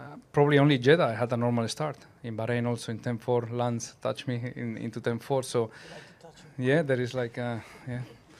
uh, probably only Jeddah had a normal start. In Bahrain, also in turn 4, Lance touched me in, into turn 4. So, like yeah, there is like, uh, yeah,